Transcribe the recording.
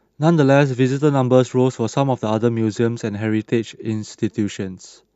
nonetheless visitor numbers rose for some of the other museums and heritage institutions